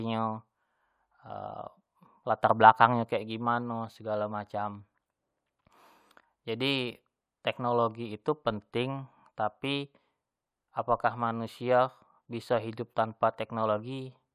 nyo, latar belakang kek gimano segalo macam, jadi teknologi itu penting, tapi apakah manusio biso hidup tanpa teknologi,